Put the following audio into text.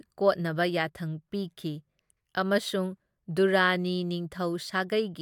ꯀꯣꯠꯅꯕ ꯌꯥꯊꯪ ꯄꯤꯈꯤ, ꯑꯃꯁꯨꯡ ꯗꯨꯔꯔꯥꯅꯤ ꯅꯤꯡꯊꯧ ꯁꯥꯒꯩꯒꯤ